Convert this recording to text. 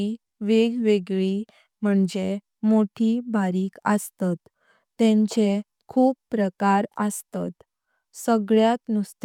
वेग वेगळी म्हणजे मोठी बारिक अस्तात। तेंचें खूप प्रकार असता। सगळ्यात